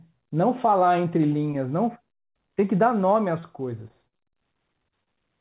Não falar entre linhas, não tem que dar nome às coisas.